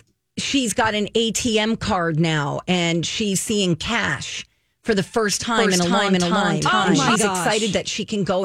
she's got an ATM card now and she's seeing cash for the first time in a long time. Oh and she's gosh. excited that she can go